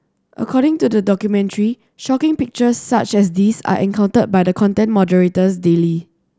according to the documentary shocking pictures such as these are encountered by the content moderators daily